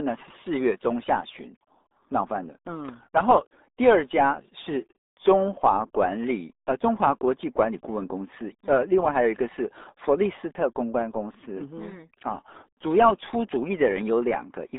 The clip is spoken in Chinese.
呢？是四月中下旬闹翻的。嗯，然后第二家是中华管理呃中华国际管理顾问公司，呃，另外还有一个是弗利斯特公关公司。嗯嗯啊，主要出主意的人有两个，一